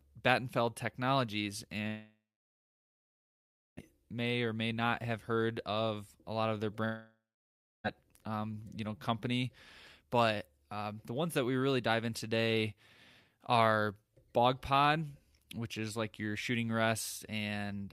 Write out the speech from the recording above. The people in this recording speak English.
Battenfeld Technologies, and may or may not have heard of a lot of their brands that um, you know, company. But um, the ones that we really dive in today are Bog Pod, which is like your shooting rests and